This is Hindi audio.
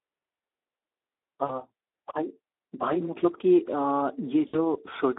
भाई भाई मतलब कि आ, ये जो शूटिंग